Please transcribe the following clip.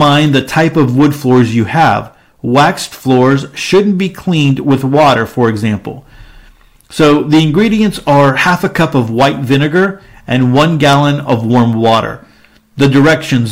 mind the type of wood floors you have. Waxed floors shouldn't be cleaned with water, for example. So the ingredients are half a cup of white vinegar and one gallon of warm water. The directions